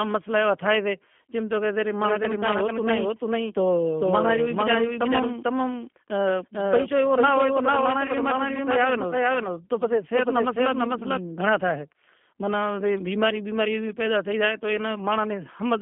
جام مسئلہ ایوا تھائی ھے چیم تو کہ تے ماڑن کائیں ھوتو نہیں تو ماڑاں ای بیچارے تمن اں پئیشو ایوا نہ ھوئے تو ماڑاں عیو ماٹے تو خیاڑ نا تو پسے صحت نا مسئلہ بھی گھنڑاں تھائے۔ من تے بیماری بیماری ایوی پیدا تھئی جائے تو اینا ماڑاں نے ھمجھ